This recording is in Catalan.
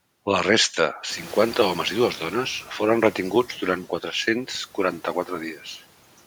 La resta, cinquanta homes i dues dones, foren retinguts durant quatre-cents quaranta-quatre dies.